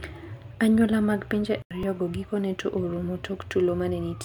Anyuola mag pinje ariyogo gikone to oromo tok tulo mane nitie